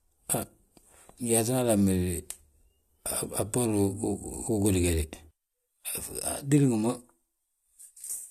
Gyaaŧina alami ge de, a bboorin gigudi ge de, atédin wi ma.